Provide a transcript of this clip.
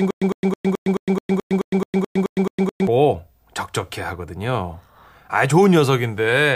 친구도 없고 적적해 하거든요. 아, 좋은 녀석인데